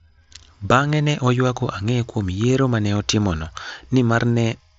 Bang'e ne oyuago ang'e kuom yiero ma ne otimono, nimar ne